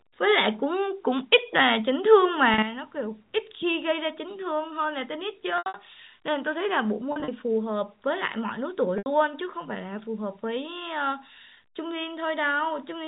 với lại cũng cũng ít là chấn thương mà nó kiểu ít khi gây ra chấn thương hơn là tennis chứ nên tôi thấy là bộ môn này phù hợp với lại mọi lứa tuổi luôn chứ không phải là phù hợp với ờ, trung niên thôi đâu trung niên